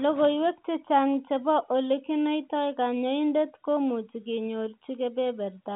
Logoiwek chechang chebo olekinoitoi kanyoindet komuchi kenyorchi kebebertab